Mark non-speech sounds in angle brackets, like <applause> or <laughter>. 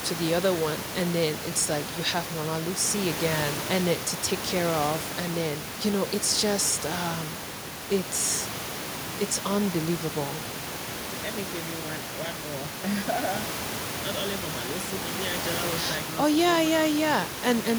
to the other one. And then it's like, you have Mama Lucy again, and to take care of. And then, you know, it's just, um, it's, it's unbelievable. Let me give you one, one more. <laughs> not only Mama Lucy, Mommy Angela was diagnosed. Oh yeah, yeah, yeah, and and